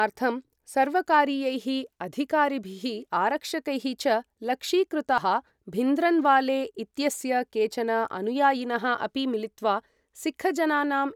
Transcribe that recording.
सर्वकारीयैः अधिकारिभिः, आरक्षकैः च लक्षीकृताः, भिन्द्रन्वाले इत्यस्य केचन अनुयायिनः अपि मिलित्वा सिक्ख् जनानाम्